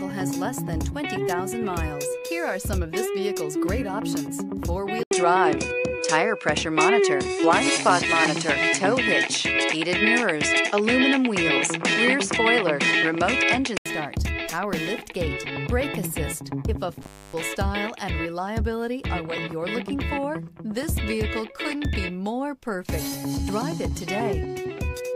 has less than 20,000 miles. Here are some of this vehicle's great options. Four-wheel drive, tire pressure monitor, blind spot monitor, tow hitch, heated mirrors, aluminum wheels, rear spoiler, remote engine start, power lift gate, brake assist. If style and reliability are what you're looking for, this vehicle couldn't be more perfect. Drive it today.